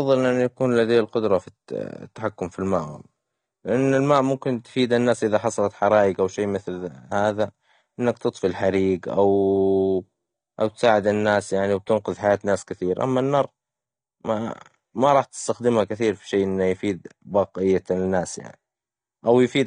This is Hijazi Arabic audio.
ان انا يكون لدي القدرة في التحكم في الماء، لأن الماء ممكن تفيد الناس إذا حصلت حرايق أو شي مثل ذ- هذا، انك تطفي الحريق، أو تساعد الناس يعني، وتنقذ حياة ناس كثيرة، أما النار، م ما راح تستخدمها كثير في شي انه يفيد، بقية الناس يعني، أو يفيدك